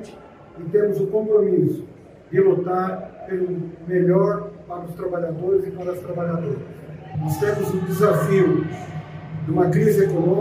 e temos o compromisso de lutar pelo melhor para os trabalhadores e para as trabalhadoras. Nós temos o desafio de uma crise